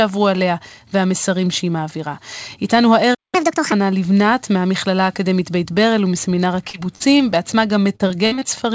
שעברו עליה והמסרים שהיא מעבירה. איתנו הערב דוקטור חנה לבנת מהמכללה האקדמית בית ברל ומסמינר הקיבוצים, בעצמה גם מתרגמת ספרים